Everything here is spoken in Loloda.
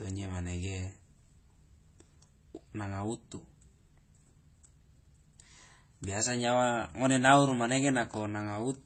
manege nanga utu biasa nyawa ngone nauru manege nako nanga